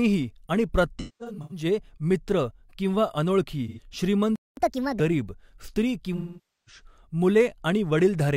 कोणीही आणि प्रत्येकजण म्हणजे मित्र किंवा अनोळखी, श्रीमंत किंवा गरीब, स्त्री किंवा मुले आणि वडीलधारे